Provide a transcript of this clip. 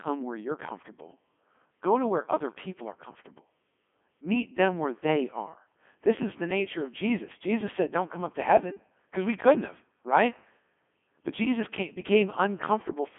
come where you're comfortable. Go to where other people are comfortable. Meet them where they are. This is the nature of Jesus. Jesus said, Don't come up to heaven, because we couldn't have, right? But Jesus came, became uncomfortable for